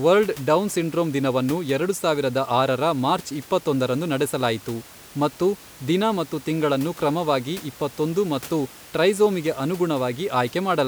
world Down syndrome ದಿನವನ್ನು ಎರಡು ಸಾವಿರದ ಆರರ ಮಾರ್ಚ್ ಇಪ್ಪತ್ತೊಂದರಂದು ನಡೆಸಲಾಯಿತು ಮತ್ತು ದಿನ ಮತ್ತು ತಿಂಗಳನ್ನು ಕ್ರಮವಾಗಿ ಇಪ್ಪತ್ತೊಂದು ಮತ್ತು ಟ್ರೈಸೋಮಿಗೆ ಅನುಗುಣವಾಗಿ ಆಯ್ಕೆ